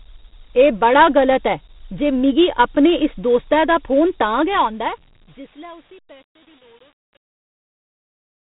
एह् बड़ा गलत ऐ जे मिगी अपने इस दोस्तै दा फोन तां गै होंदा ऐ जिसलै उस्सी पैसे दी लोड़ होंदी ऐ नेईं तां ओह् परवाह्